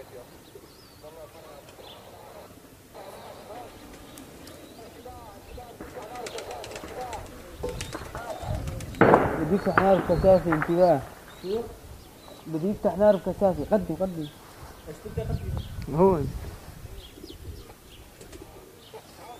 بديك حنار كثافي انتباه بديك حنار كثافي قدم قدم هو